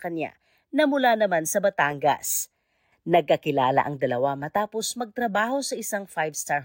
kanya na mula naman sa Batangas. Nagkakilala ang dalawa matapos magtrabaho sa isang five-star